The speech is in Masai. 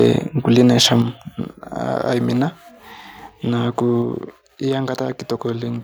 nkule naasham aimina naaku iyia nkata kitok oleng'